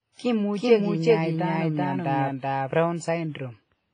Kimuche kinyaita nao miondap Brown syndrome?